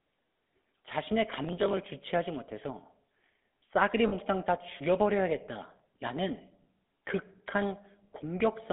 자신의 감정을 주체하지 못해서 싸그리 몽땅 다 죽여버려야겠다라는 극한 공격성을